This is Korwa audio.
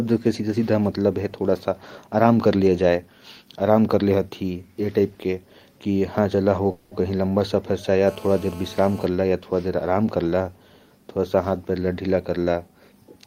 शब्द का सीधा मतलब है, आराम करना। जैसे कहीं से लंबा सफर करके आए के बाद विश्राम करना बहुत जरूरी होता है। हम अक्सर बोलते हैं,"यार, बहुत